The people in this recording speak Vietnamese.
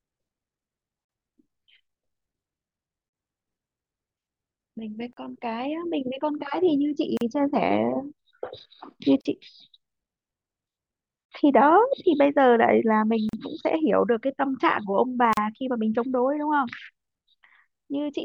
mình với con cái á, mình với con cái thì như chị chia sẻ như chị thì đó thì bây giờ lại là mình cũng sẽ hiểu được cái tâm trạng của ông bà khi mà mình chống đối đúng không như chị